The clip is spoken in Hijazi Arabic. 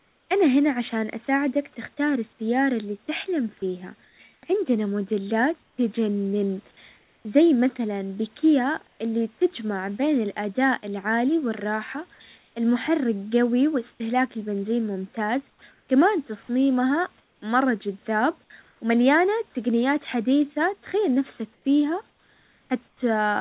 انا هنا عشان اساعدك تختار السيارة اللي تحلم فيها عندنا موديلات تجنن، زي مثلا بكيا اللي تجمع بين الاداء العالي والراحة، المحرك قوي، واستهلاك البنزين ممتاز. كمان تصميمها مرة جذاب، ومليانة تقنيات حديثة، تخيل نفسك فيها حت-حتسوق